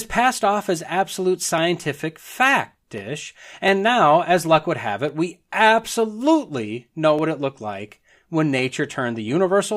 passed off as absolute scientific fact dish. And now, as luck would have it, we absolutely know what it looked like when nature turned the universal